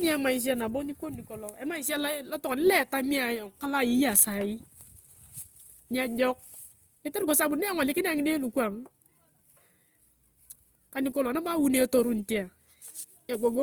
emaisha nabo nikoni nikolong, emaisha lo tokona lo etami ayong ka loa ayei ayong sai nyejok, kotere kwa sabu na engolikenea ngide likang, ka nikolong nabo awi na etoronut ayong egogong